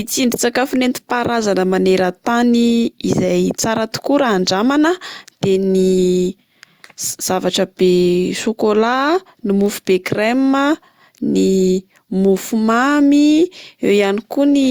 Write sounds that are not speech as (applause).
tsindrin-tsakafo netim-paharazana maneran-tany (hesitation) izay tsara tokoa raha andramana de ny (hesitation) zavatra be (hesitation) choholat a, ny mofo be crème a, ny (hesitation) mofo mamy, eo ihany koa ny